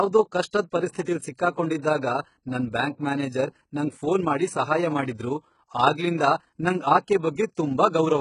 ಯಾವ್ದೋ ಕಷ್ಟದ್ ಪರಿಸ್ಥಿತಿಲ್ ಸಿಕ್ಕಾಕೊಂಡಿದ್ದಾಗ ನನ್ ಬ್ಯಾಂಕ್ ಮ್ಯಾನೇಜರ್ ನಂಗ್ ಫೋನ್ ಮಾಡಿ ಸಹಾಯ ಮಾಡಿದ್ರು, ಆಗ್ಲಿಂದ ನಂಗ್ ಆಕೆ ಬಗ್ಗೆ ತುಂಬಾ ಗೌರವ.